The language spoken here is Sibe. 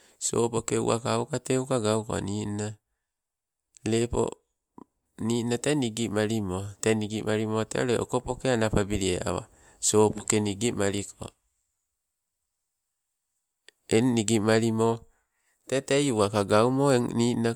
Sopoka umaka aukatenka gauko, nina, lepo ninna. Tee nigimalimo, tee nigi malimo te ule okopoke anapabilie awa, sopoke nigimaliko. Eng nigimalimo tee tei uwoka gaumo eng ninnaka